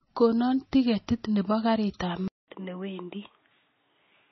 Konon tiketit nebo karit ab maat newendi